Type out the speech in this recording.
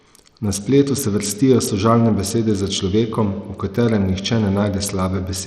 Na spletu se vrstijo sožalne besede za človekom, o katerem nihče ne najde slabe